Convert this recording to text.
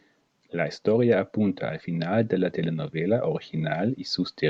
La historia apunta al final de la telenovela original y sus